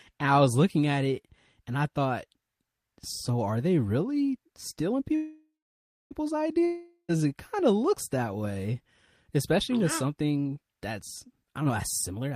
I was looking at it and I thought, so are they really stealing people's ideas? it kind of looks that way, especially with something that's I don't know, as similar